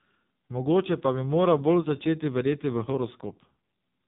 Mogoče pa bi moral bolj začeti verjeti v horoskop ...